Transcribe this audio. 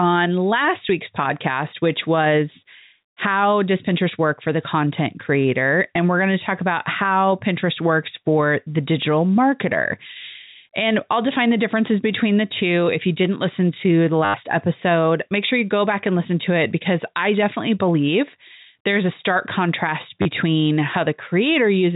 on last week's podcast, which was how does Pinterest work for the content creator? And we're going to talk about how Pinterest works for the digital marketer. And I'll define the differences between the two. If you didn't listen to the last episode, make sure you go back and listen to it because I definitely believe there's a stark contrast between how the creator uses